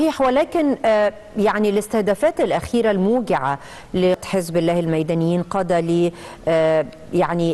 صحيح ولكن آه، يعني الاستهدافات الأخيرة الموجعة لقادة حزب الله الميدانيين قادة ل آه، يعني